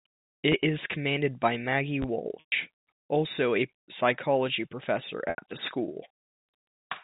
It is commanded by Maggie Walsh, also a psychology professor at the school.